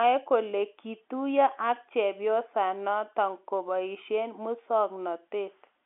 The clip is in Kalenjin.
kole kituiyo ak chepyosanatak kobaishee musoknoteet.